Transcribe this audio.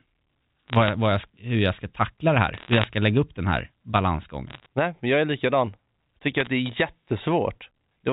vad vad jag, hur jag ska tackla det här, hur jag ska lägga upp den här balansgången. Nej, men jag är likadan. Jag tycker att det är jättesvårt. Det